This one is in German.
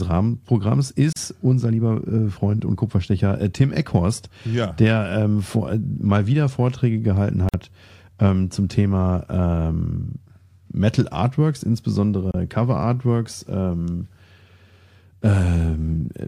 Rahmenprogramms, ist unser lieber äh, Freund und Kupferstecher äh, Tim Eckhorst, ja. der ähm, vor, äh, mal wieder Vorträge gehalten hat ähm, zum Thema ähm, Metal Artworks, insbesondere Cover Artworks, ähm, ähm,